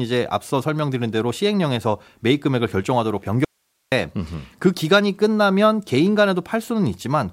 이제 앞서 설명드린 대로 시행령에서 매입 금액을 결정하도록 변경되는데 그 기간이 끝나면 개인 간에도 팔 수는 있지만